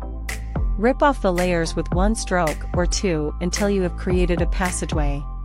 Rip off the layers with one stroke or two until you have created a passageway.